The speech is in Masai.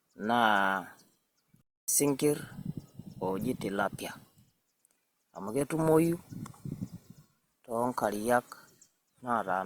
naa sinkirr oji tilapiaa amu ketumoyu tonkariak naatana